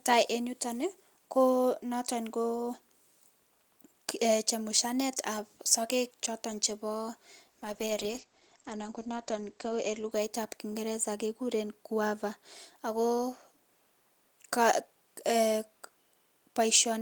taa en yuton ii konoton koo ee chemushanetab sokek choton chebo maberek anan konoton ko en lukaitab kingereza kekuren guava ako ee boishoniton